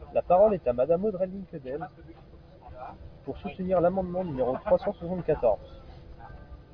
La parole est à Madame Audrey Linkenheld, pour soutenir l’amendement numéro trois cent soixante-quatorze.